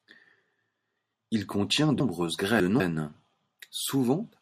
Il contient de nombreuses graines, souvent